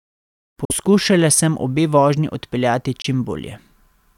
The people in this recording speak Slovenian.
Poskušala sem obe vožnji odpeljati čim bolje.